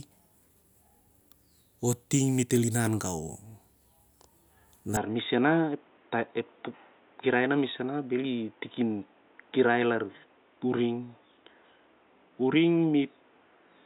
o ting na me el inan gau. Lar misana bhel itikin kirai na uring. Uring me't,